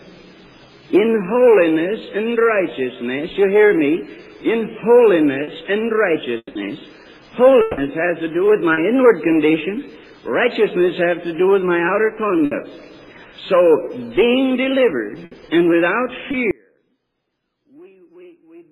in holiness and righteousness. You hear me? In holiness and righteousness. Holiness has to do with my inward condition. Righteousness has to do with my outer conduct. So, being delivered and without fear,